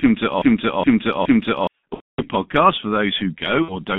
a podcast for those who go don't